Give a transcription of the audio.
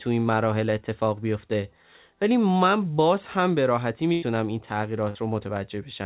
تو این مراحل اتفاق بیفته ولی من باز هم به راحتی میتونم این تغییرات رو متوجه بشم